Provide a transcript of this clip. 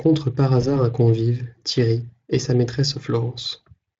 rencontre par hasard un convive, Thierry, et sa maîtresse Florence.